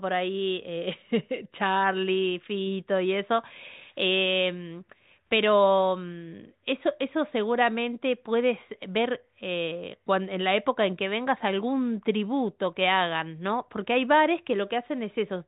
por ahí eh, Charlie, Fito y eso, Em, pero mm, eso, eso seguramente puedes ver eh, cuan- en la época en que vengas algún tributo que hagan, ¿no? Porque hay bares que lo que hacen es eso,